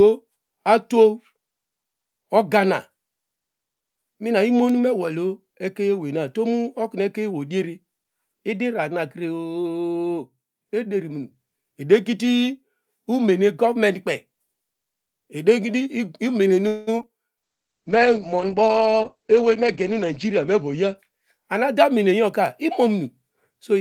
duo atwo ogana mina imonu ewol ekeinenena utomu okuna ekeiny eweye odiere ide irarar ne kre- o- o- o- oh ederimim edegidi umene govment kpey edigidi umene mu me von ewey mu egen naijeria movoyo ude ameneyoka imomuom